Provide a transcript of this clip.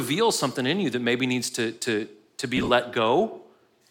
reveal something in you that maybe needs to, to, to be let go, or